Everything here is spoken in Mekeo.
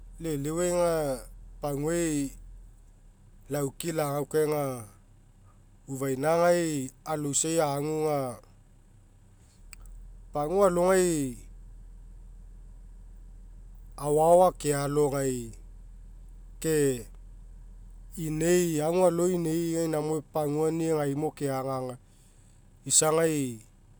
Lau e'eleuai aga paguai lauki la'agaukae aga ufainagai aloisai agu aga pagua aloigai aoao akealogai ke inei agualo inei aga namo pagua nieiaimo keagaga isagai